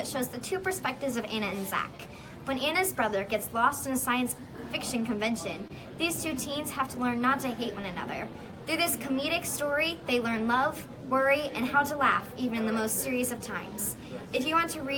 shows the two perspectives of Anna and Zak. When Anna's brother gets lost in a science fiction convention, these two teens have to learn not to hate one another. Through this comedic story, they learn love, worry, and how to laugh even in the most serious of times. If you want to read